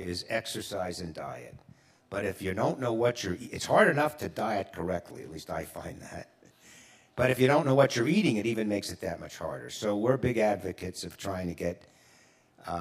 is exercise and diet. But if you don't know what you're, it's hard enough to diet correctly, at least I find that. But if you don't know what you're eating, it even makes it that much harder. So we're big advocates of trying to get